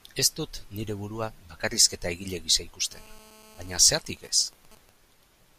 Ez dut nire burua bakarrizketa-egile gisa ikusten, baina zergatik ez?